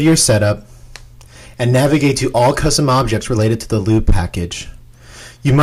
to your setup and navigate to all custom objects related to the Loop package. You